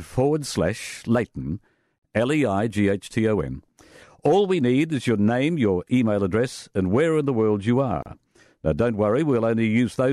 forward slash Leighton, L E I G H T O N. All we need is your name, your email address, and where in the world you are. Now, don't worry, we'll only use those